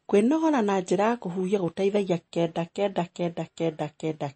Kwĩnogora na njĩra ya kũhũhĩa gũteĩthagĩa 9999999